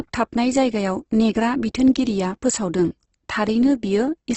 दोखथाबनाय जायगायाव नेग्रा बिथोनगिरिया फोसावदों, थारैनो बियो